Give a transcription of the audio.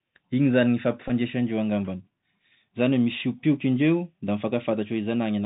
igny zany gn'ifampifandraisandreo angambany, zany hoe mifiopioky indreo da mifankafantatra hoe izanagny e